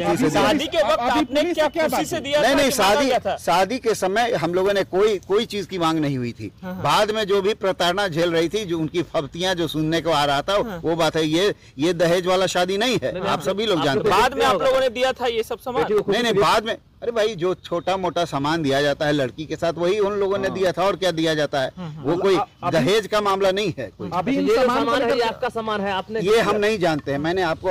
से शादी के वक्त आपने क्या खुशी से दिया नहीं नहीं शादी शादी के समय हम लोगों ने कोई कोई चीज की मांग नहीं हुई थी हाँ, हाँ। बाद में जो भी प्रताड़ना झेल रही थी जो उनकी फपतियाँ जो सुनने को आ रहा था हाँ। वो बात है ये ये दहेज वाला शादी नहीं है आप सभी लोग जानते बाद में आप लोगों ने दिया था ये सब समाज नहीं नहीं बाद में अरे भाई जो छोटा मोटा सामान दिया जाता है लड़की के साथ वही उन लोगों ने हाँ। दिया था और क्या दिया जाता है हम्म, वो हम्म। कोई दहेज का मामला नहीं है कोई अभी अच्छा, ये सामान, सामान है आपका सामान है आपने ये हम नहीं जानते हैं मैंने आपको